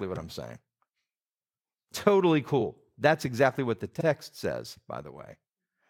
what I'm saying. Totally cool. That's exactly what the text says, by the way.